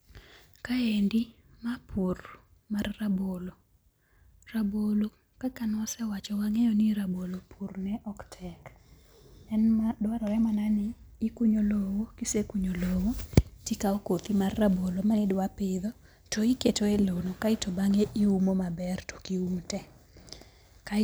Kaendi ma pur mar rabolo. Rabolo kaka newasewacho wang'eyo ni rabolo pur ne ok tek. Dwarore mana ni ikunyo low. Kisekunyo low, tikaw kothi mar rabolo mane idwaro pidho to iketo e low no kaeto bang'e iumo maber to ok ium te.